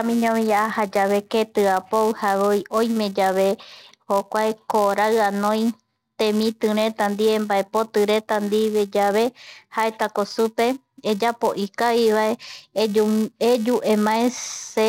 Jaeramiñovi ajayave keti apoujavoi oimeyave jokuae koorai anoi temitireta ndie mbaepotireta ndive jaetako supe eyapo ikavivae eyu eyu emae